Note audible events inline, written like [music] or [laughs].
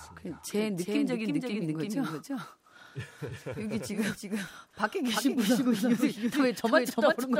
들었습니다. 그 제 느낌적인 느낌인 거죠? [laughs] 여기 지금 밖에 계신 분하고 이웃이 다왜 저만